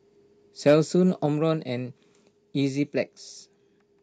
Selsun Omron and Enzyplex